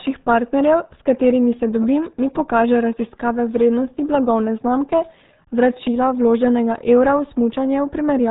partnerjev, s katerimi se dobim, mi pokaže raziskave vrednosti blagovne znamke, vračila vloženega evra v smučanje v primerjavi